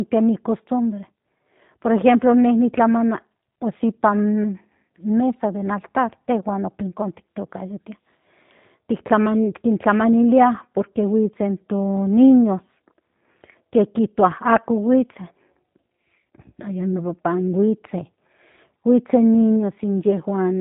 tiene cost bre por ejemplo, nenitlamana osipam mesa den altar te juan upinkontikto kayotia kintlamanilia porque huitzen to niños kekitua ako huitze no yendo beban huitze huitzen niños inye juana